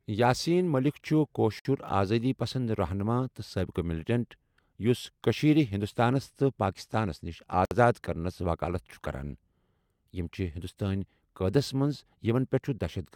یاسیٖن مٔلِک چھُ کٲشُر آزأدی پَسند رہنُما تہٕ سأبِقہٕ مِلٹنٹ یُس کٔشیٖر ہِندوستانَس تہٕ پأکِستانَس نِش آزاد کَرنَس وَکالَتھ چُھ کَران یِم چِھ ہِندوستٲنؠ قیدس مَنٛز یمن پٮ۪ٹھ چُھ دہشتگردی